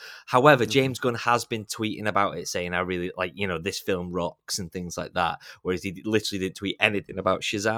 However, mm-hmm. James Gunn has been tweeting about it, saying, "I really like you know this film rocks" and things like that. Whereas he literally didn't tweet anything about Shazam,